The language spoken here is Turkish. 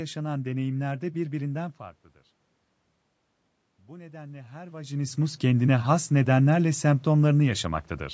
yaşanan deneyimlerde birbirinden farklıdır. Bu nedenle her vajinismus kendine has nedenlerle semptomlarını yaşamaktadır.